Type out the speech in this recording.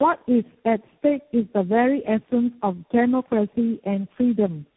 what is at stake is the very essence of democracy and freedom